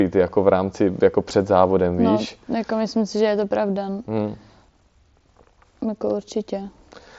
jako v rámci, jako před závodem, no, víš? No, jako myslím si, že je to pravda. Hmm. Jako určitě.